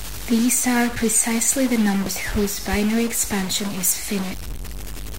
These are precisely the numbers whose binary expansion is finite.